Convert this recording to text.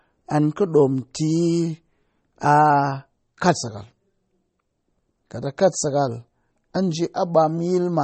an ɗom tɨ a a kat sakal kat a ka sakal a nji a ɓam yil